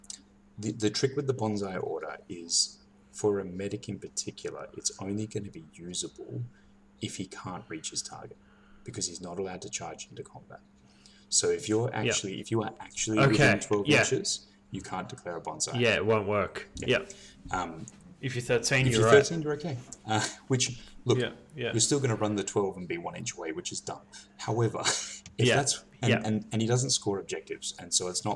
the the trick with the banzai order is for a medic in particular, it's only going to be usable if he can't reach his target because he's not allowed to charge into combat. So if you're actually yep. if you are actually okay. within twelve yeah. inches, you can't declare a banzai. Yeah, it won't work. Yeah. yeah. Um, if you're 13, if you're, you're right. you're okay. Uh, which, look, yeah, yeah. you're still going to run the 12 and be one inch away, which is dumb. However, if yeah. that's and, yeah. and, and he doesn't score objectives, and so it's not